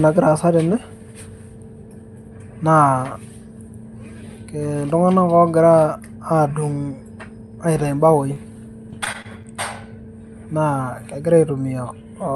nagira asa tene naa iltung'anak ogira adung' aitau ibawoi naa kegira aitumia